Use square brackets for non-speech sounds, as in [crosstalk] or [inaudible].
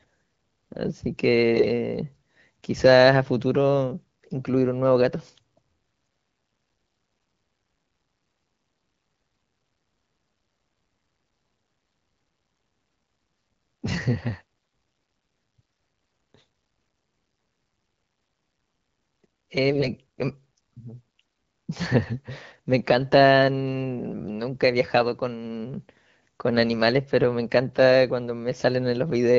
Así que quizás a futuro incluir un nuevo gato. Eh, me, em- [laughs] me encantan, nunca he viajado con... con animales, pero me encanta cuando me salen en los videos,